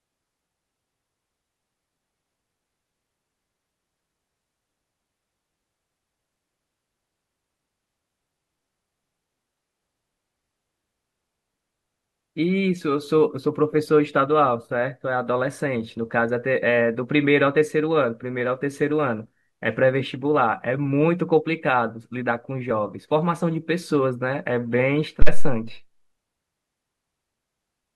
Isso, eu sou, eu sou professor estadual, certo? É adolescente, no caso é, te- é do primeiro ao terceiro ano, primeiro ao terceiro ano. É pré-vestibular. É muito complicado lidar com jovens. Formação de pessoas, né? É bem estressante.